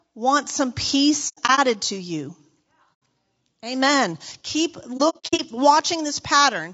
want some peace added to you? Amen. Keep look keep watching this pattern.